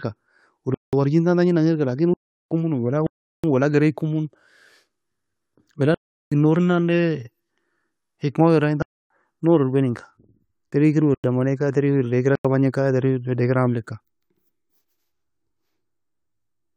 hairka, werweadan warginantan tagninan gairka لكن nakkomu wala wala geiria komo, wala En nouren nannae hikmawera intan nour erbaie inga. Tern hikr werweadan manieka, tern hikr werweadan hikr bagnika tern hikr werweadan aemileka.